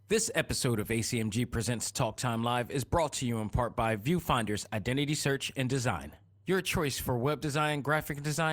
This episode of ACMG Presents Talk Time Live is brought to you in part by Viewfinder's Identity Search and Design. Your choice for web design, graphic design,